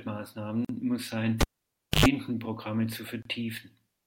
Umweltmaßnahmen muss sein, bestehenden Programme zu vertiefen.